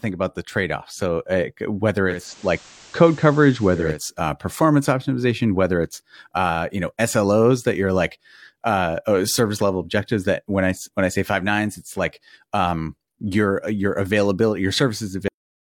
think about the trade-off. So uh, whether it's like code coverage, whether it's uh, performance optimization, whether it's uh, you know SLOs that you're like uh, service level objectives. That when I when I say five nines, it's like um, your your availability, your services availability